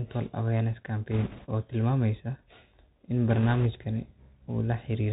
mental health campaign oo tilmaameyso in barnamijada uu la xariiro